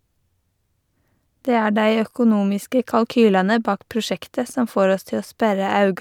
Det er dei økonomiske kalkylane bak prosjektet som får oss til å sperra auga